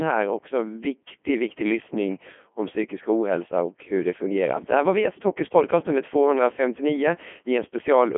här. Också viktig, viktig lyssning om psykisk ohälsa och hur det fungerar. Det här var Viasat Hockeys podcast nummer 259 i en specialupplaga